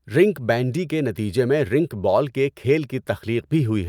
rink bandy کے نتیجے میں رِنک بال کے کھیل کی تخلیق بھی ہوئی